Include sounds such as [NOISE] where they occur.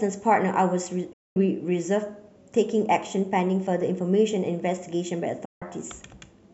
partner I was [UNINTELLIGIBLE] we we reserve taking action pending further information and investigation by the authorities